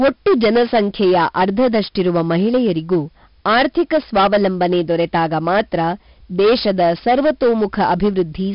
ಒಟ್ಟು ಜನಸಂಖ್ಯೆಯ ಅರ್ಧದಷ್ಟಿರುವ ಮಹಿಳೆಯರಿಗೂ ಆರ್ಥಿಕ ಸ್ವಾವಲಂಬನೆ ದೊರೆತಾಗ ಮಾತ್ರ ದೇಶದ ಸರ್ತೋಮುಖ ಅಭಿವೃದ್ಧಿ